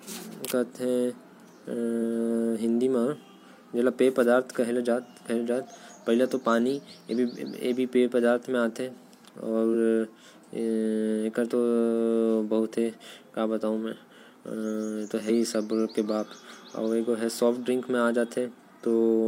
मन